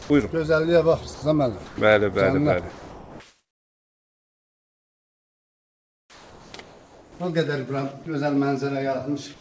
buyurun. Gözəlliyə bax, sizə məlim. Bəli, bəli, Cənnət. bəli. O qədər gözəl mənzərə yaratmışıq